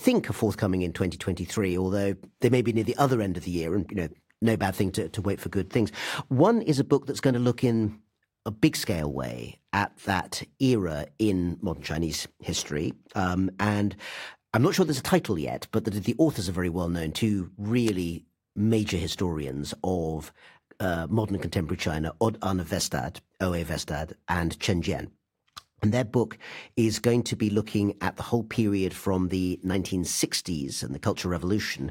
think are forthcoming in 2023, although they may be near the other end of the year, and you know, no bad thing to, to wait for good things. One is a book that's going to look in a big scale way at that era in modern Chinese history, um, and I'm not sure there's a title yet, but the, the authors are very well known. Two really major historians of uh, modern contemporary China, Odd Arne Westad, Odd Westad, and Chen Jian. And their book is going to be looking at the whole period from the 1960s and the Cultural Revolution